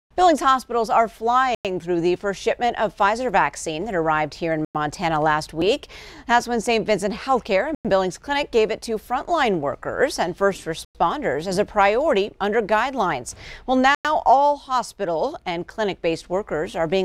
Billings hospitals are flying through the first shipment of Pfizer vaccine that arrived here in Montana last week. That's when St. Vincent Healthcare and Billings Clinic gave it to frontline workers and first responders as a priority under guidelines. Well, now all hospital and clinic based workers are being